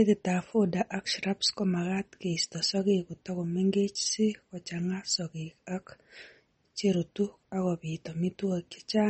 Ketikab fodder ak shrubskomakat keisto sogek kotakomengech si kochang'a sokek ak cherutu akobiit amitwokik che